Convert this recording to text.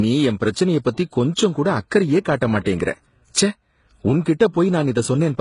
நீ என் பிரச்சனைய பத்தி கொஞ்சம் கூட அக்கறையே காட்ட மாட்டேங்கிற, ச்சே உன் கிட்ட போயி நான் இத சொன்னேன்